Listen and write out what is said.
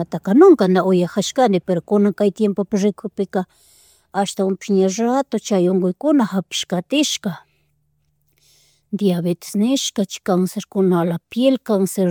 nunka na uyajashkani pero kunan kay tiempopi rekugpika ashtawanpish ña ratu, chay unkuykuna hapishkatishka, diabetes nishka, chi cancer kuna a la piel, cancer